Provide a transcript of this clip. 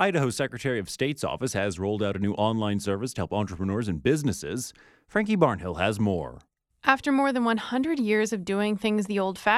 Idaho's Secretary of State's office has rolled out a new online service to help entrepreneurs and businesses. Frankie Barnhill has more. After more than 100 years of doing things the old